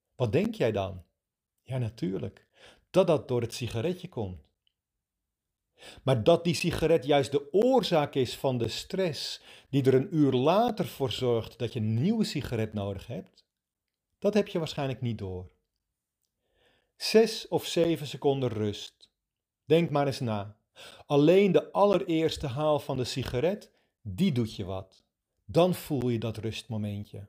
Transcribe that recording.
wat denk jij dan? Ja, natuurlijk, dat dat door het sigaretje komt. Maar dat die sigaret juist de oorzaak is van de stress, die er een uur later voor zorgt dat je een nieuwe sigaret nodig hebt, dat heb je waarschijnlijk niet door. Zes of zeven seconden rust. Denk maar eens na. Alleen de allereerste haal van de sigaret, die doet je wat. Dan voel je dat rustmomentje.